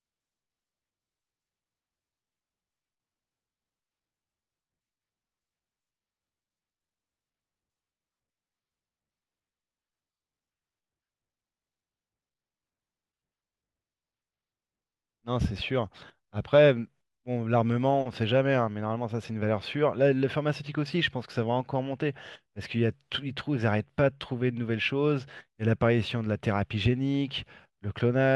Non, c'est sûr. Après, bon, l'armement, on ne sait jamais, hein, mais normalement, ça, c'est une valeur sûre. Là, le pharmaceutique aussi, je pense que ça va encore monter, parce qu'il y a tous les trous, ils n'arrêtent pas de trouver de nouvelles choses. Il y a l'apparition de la thérapie génique, le clonage.